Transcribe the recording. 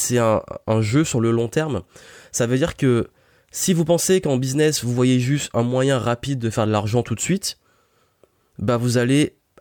c'est un, jeu sur le long terme. Ça veut dire que si vous pensez qu'en business, vous voyez juste un moyen rapide de faire de l'argent tout de suite, bah vous allez